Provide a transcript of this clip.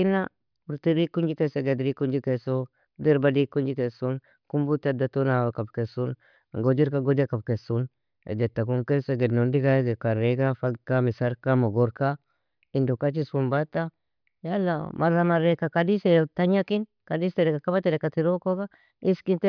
urtri kunjikes egedri kunjikesu, dirbadi kunjikesu, kumbu taddo ton awa kabkesun, gojirka goja kabkesun, egedta kunkesu egedn ondiga eged karega, fagka, misarka, mogorka, indo kachisun bata, yala marra marreka kadisea tagna kin, kadis tereka kaba tereka tirukoga, iskinte